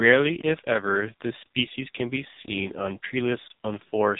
Rarely, if ever, this species can be seen on treeless, unforested